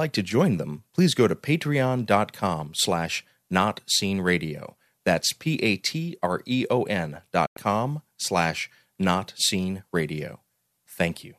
like to join them, please go to patreon.com slash notseenradio. That's P-A-T-R-E-O-N dot com slash notseenradio. Thank you.